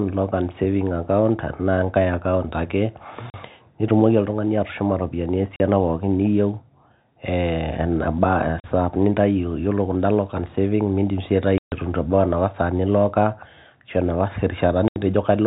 lock and saving account enaa enkae account ake nitumoki oltung'ani atushuma iropiyiani esiana pookin niyieu eh, esaa nintayu yiolo kunda lock and saving mindim sii aitayui eton eitu ebau enapa saa niloka ashu enapa rishata nitejo kailok